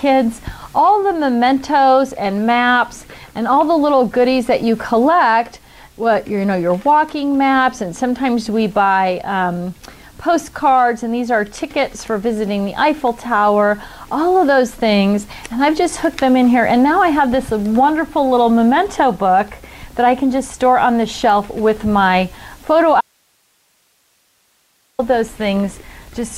kids. All the mementos and maps and all the little goodies that you collect, what you know, your walking maps, and sometimes we buy um, postcards, and these are tickets for visiting the Eiffel Tower, all of those things. And I've just hooked them in here, and now I have this wonderful little memento book that I can just store on the shelf with my photo of those things just